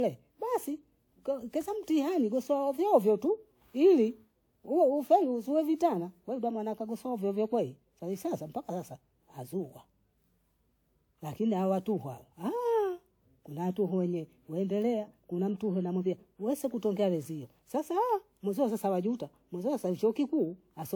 basi, kesha mtihani kesha ovyovyo tu ili uwe ufeli usiwe vitana, wedamwana kagosovyo vyo kwei, sai sasa mpaka sasa, azugha lakini hawatuhu, kuna watu wenye hwendelea kuna mtu unamwambia wesi kutongea wenzie, sasa mwenzio sasa wajuta, mwenzio sasa chuo kikuu,